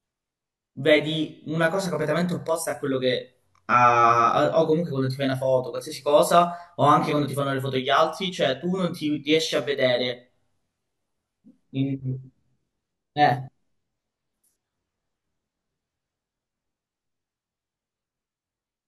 vedi una cosa completamente opposta a quello che a- a- o comunque quando ti fai una foto, qualsiasi cosa, o anche quando ti fanno le foto gli altri, cioè tu non ti riesci a vedere. in- eh.